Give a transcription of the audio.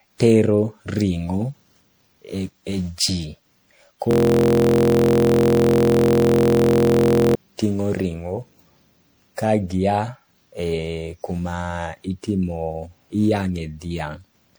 tero ring'o e ji. Koro ting'o ring'o ka gia e kuma iyang'e dhiang'